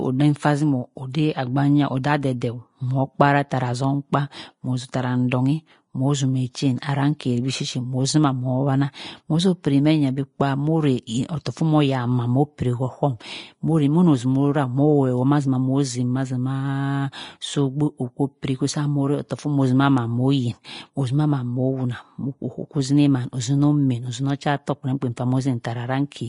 odey odede oh moh kpara rah tara azum kpamoh tarah ndongai moh dume chein anang kerehri shi shi mho zima mho wanna mho zho piri mhe bi kpa moh zoh reh mo kho zinima opiri ohum moh rey mhonozimo rah mho whe whot haa mho zim mazima ma aaaa so ogbe okho piri sah izuma man mho yin ozimama mho wuna okoh zini man ozini omein ozieni occa tohk kpenamkpen amon zini tara orangkeri